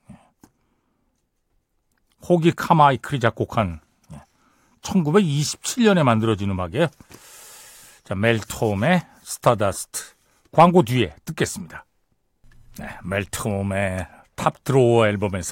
호기 카마이클이 작곡한 1927년에 예, 만들어진 음악이에요. 자, 멜톰의 스타다스트. 광고 뒤에 듣겠습니다. 네, 멜톰의 탑드로어 앨범에서